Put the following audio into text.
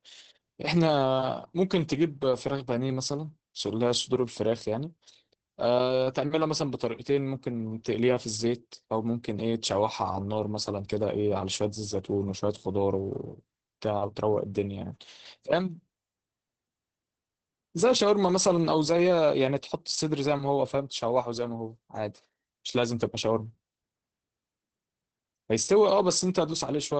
احنا ممكن تجيب فراخ بانيه مثلا صدور- اللي هي صدور الفراخ يعني أه تعملها مثلا بطريقتين ممكن تقليها في الزيت او ممكن ايه تشوحها على النار مثلا كده ايه على شويه زيت زيتون وشويه خضار وبتاع وتروق الدنيا يعني فاهم زي شاورما مثلا او زي يعني تحط الصدر زي ما هو فاهم تشوحه زي ما هو عادي مش لازم تبقى شاورما هيستوي اه بس انت هتدوس عليه شويه